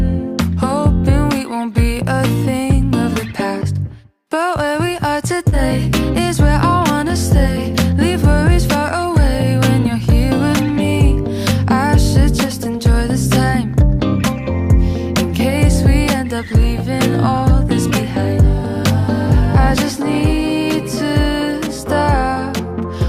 Hoping we won't be a thing of the past. But where we are today is where I wanna stay. Leave worries far away when you're here with me. I should just enjoy this time in case we end up leaving all.